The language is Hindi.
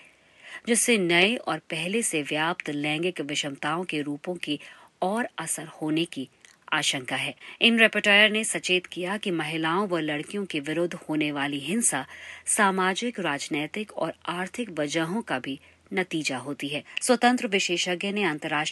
जिससे नए और पहले से व्याप्त लैंगिक विषमताओं के रूपों की और असर होने की आशंका है इन रेपटायर ने सचेत किया कि महिलाओं व लड़कियों के विरुद्ध होने वाली हिंसा सामाजिक राजनैतिक और आर्थिक वजहों का भी नतीजा होती है स्वतंत्र विशेषज्ञ ने अंतर्राष्ट्रीय